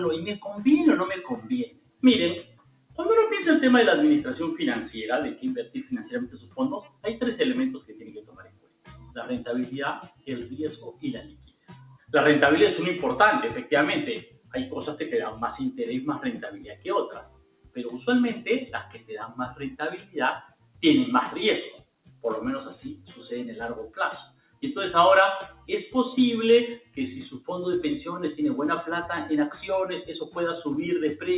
bueno, ¿y me conviene o no me conviene? Miren, cuando uno piensa el tema de la administración financiera, de qué invertir financieramente sus fondos, hay tres elementos que tienen que tomar en cuenta la rentabilidad, el riesgo y la liquidez. La rentabilidad es muy importante, efectivamente. Hay cosas que te dan más interés, más rentabilidad que otras, pero usualmente las que te dan más rentabilidad tienen más riesgo. Por lo menos así sucede en el largo plazo. Entonces ahora es posible que si su fondo de pensiones tiene buena plata en acciones, eso pueda subir de precio